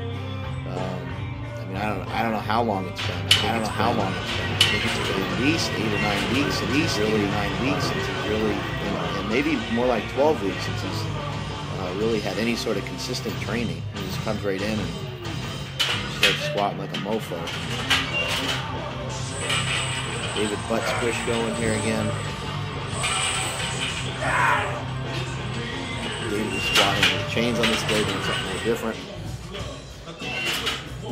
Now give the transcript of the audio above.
Um, I mean, I don't I don't know how long it's been. I think it's been at least eight or nine weeks since he's really, um, and, and maybe more like 12 weeks since he's uh, really had any sort of consistent training. He just comes right in and starts squatting like a mofo. David butt squish going here again. David was squatting with chains on this day, doing something a little different.